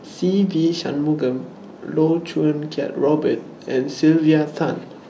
Se Ve Shanmugam Loh Choo Kiat Robert and Sylvia Tan